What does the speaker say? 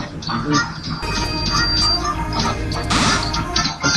but